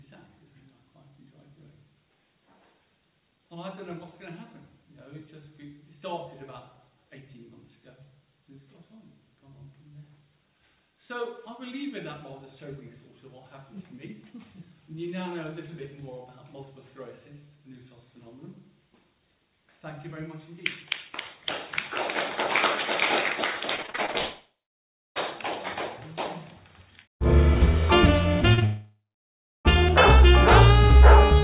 sad because I quite enjoy doing. And I don't know what's going to happen. You know, it just it started about 18 months ago, and it's got on, gone on from there. So I believe in that that rather sobering thought of what happens to me. and you now know a little bit more about multiple sclerosis, the Uhthoff's phenomenon. Thank you very much indeed.